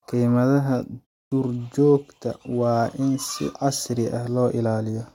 Keymaha duurjoogta waa in si casri ah loo ilaaliyo.